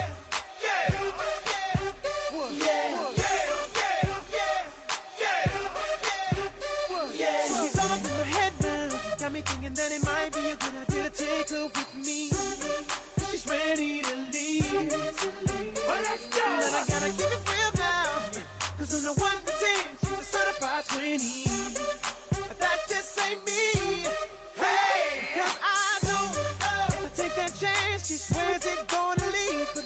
me thinking that it might be a good idea to take her with me. She's ready to leave. Well, let's go. But I gotta keep it real now. Cause I'm the one to ten, she's a certified 20.